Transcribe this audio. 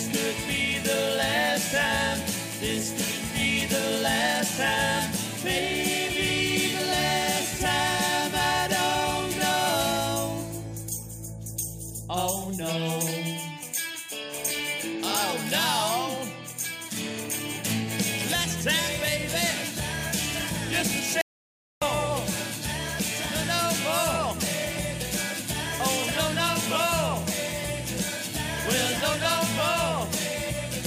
could be the last time. This could be the last time. Maybe the last time. I don't know. Oh no. Oh no. say more. No, no more. Oh, no, no more. Well, no, no more.